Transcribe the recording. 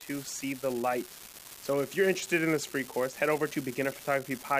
to see the light. So if you're interested in this free course, head over to